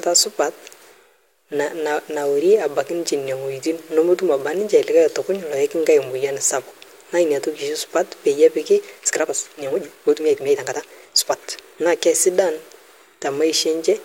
supat naorie ninche nene wuejitin nemetum ninche likae otukuny oyaki moyian sakpuk naa ina toki oshi esupat pee epiki scrubbers ine wueji pee etum aitumia te nkata supat naa isidain